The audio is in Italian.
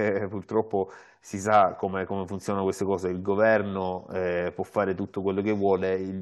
eh, purtroppo si sa come, come funzionano queste cose, il governo eh, può fare tutto quello che vuole,